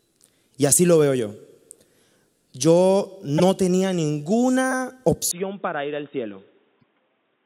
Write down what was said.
Y así lo veo yo yo no tenía ninguna opción para ir al cielo,